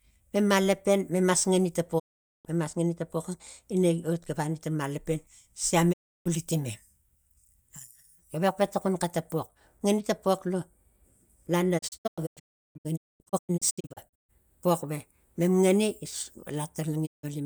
mem malapen mem mas ngani ta pox mem mas ngani to pox ang ina giot gavani tang malapen sia mem xuliti mem a- a gavex pe tokon xeta pox ngani ta pox lo lana sto gavex nuk ngani ta pox ina siva pox ve mem ngani ta tangintoli